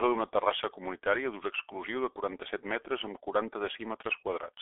d'una terrassa comunitària d'ús exclusiu de quaranta-set metres amb quaranta decímetres quadrats.